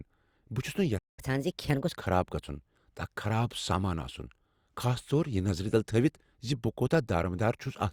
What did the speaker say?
بہٕ چھس نہٕ یژھان زِ کھیٚنہٕ گوٚژھ خراب گژھن تہٕ اکھ خراب سامان آسن، خاص طور یہ نظر تل تھٲوتھ زِ بہٕ کوتاہ دارمدار چھس اتھ